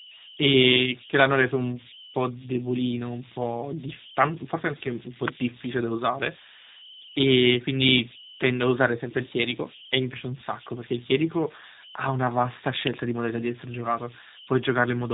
e che l'hanno reso un po' debolino, un po' dif- tan- forse anche un po' difficile da usare e quindi tendo a usare sempre il chierico e mi piace un sacco perché il chierico ha una vasta scelta di modalità di essere giocato. Puoi giocarlo in modo